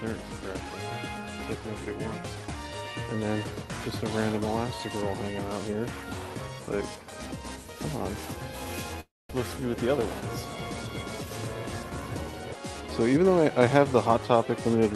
clearance crap. It's like nobody wants. And then just a random Elastigirl hanging out here. Like, come on. It's supposed to be with the other ones. So even though I, I have the Hot Topic limited